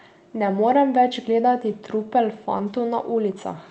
Ne morem več gledati trupel fantov na ulicah.